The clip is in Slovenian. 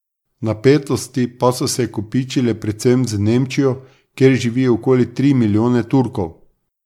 Napetosti pa so se kopičile predvsem z Nemčijo, kjer živi okoli tri milijone Turkov.